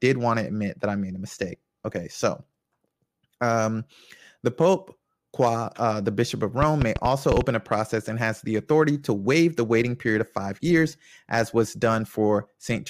did want to admit that I made a mistake. Okay, so um, the Pope qua uh, the Bishop of Rome may also open a process and has the authority to waive the waiting period of five years, as was done for Saint